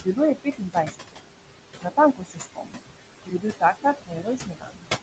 Bilo je petindvajsetega, natanko se spomnim, ker je bil takrat moj rojstni dan.